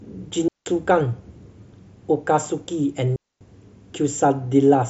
Jingisukan Ochazuke and Quesadillas